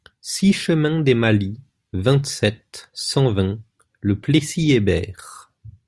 six chemin des Malis, vingt-sept, cent vingt, Le Plessis-Hébert